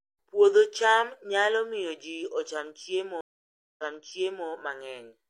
Puodho cham nyalo miyo ji ocham chiemo mang'eny